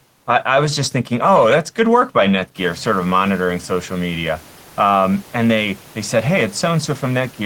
I, I, was just thinking, oh, that's good work by Netgear, sort of monitoring social media. Um, and they they said, hey, it's so and so from Netgear.